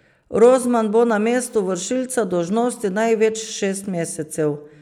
Rozman bo na mestu vršilca dolžnosti največ šest mesecev.